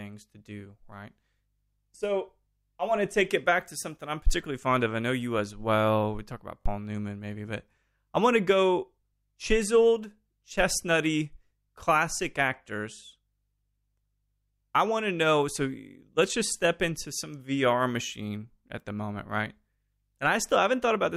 things to do, right? So I want to take it back to something I'm particularly fond of. I know you as well. We talk about Paul Newman maybe, but I want to go chiseled, chestnutty, classic actors. I want to know. So let's just step into some VR machine at the moment, right? And I still haven't thought about this